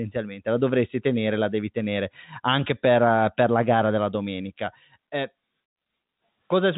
tendenzialmente, la dovresti tenere, la devi tenere anche per, per la gara della domenica. Eh, cosa è